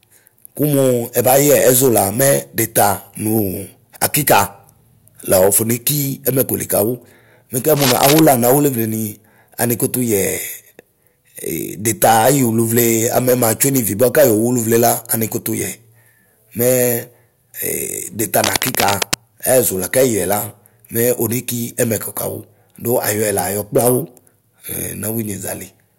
kumu ɛbayɛ ɛbayɛ ɛʒɔ la mɛ detɔ mi akika la ofoneki ɛmɛkuli kaωu. Mɛ kɛmu nʋ awula nawulevle ni ani kutuyɛ detɔ ayuluvlee amɛ matsue nivi bua kayo wu uluvle la, ani kutuyɛ. Mɛ deta nakika ayɛʒu la keyɛla mɛ oneki ɛmɛkʋ kawu, du ayɔɛla yɔ kplawu nawinyeʒali.